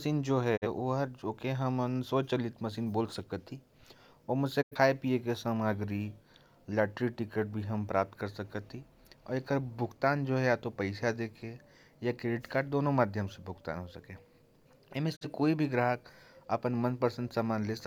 मशीन, जिसे स्वचालित मशीन भी कहा जा सकता है, इसमें से खाने-पीने की सामग्री, कोल्ड्रिंक, लॉटरी टिकट, और बहुत सारा सामान प्राप्त किया जा सकता